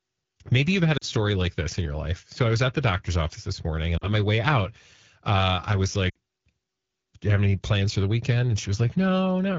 Maybe you've had story like this in your life. So I was at the doctor's office this morning and my way out, uh, I was like, Do you have any plans for the weekend? And she was like, No, not